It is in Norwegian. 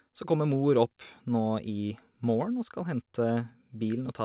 Så kommer mor opp nå i morgen og skal hente bilen og ta